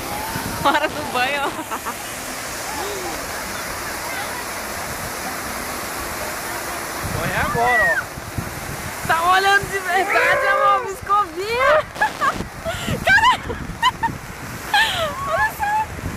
hora do banho. Banho agora, ó. Tá olhando de verdade, amor, escovinha. Caralho.